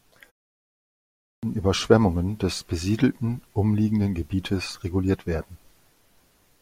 konnten Überschwemmungen des besiedelten umliegenden Gebietes reguliert werden.